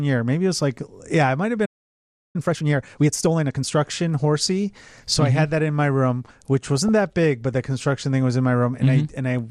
year. Maybe it was like, yeah, I might have been freshman year. We had stolen a construction horsey, so mm-hmm. I had that in my room, which wasn't that big, but the construction thing was in my room, and mm-hmm. I and I